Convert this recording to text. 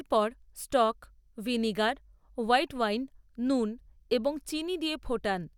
এরপর, stock, vinegar, white wine, নুন, এবং চিনি দিয়ে, ফোটান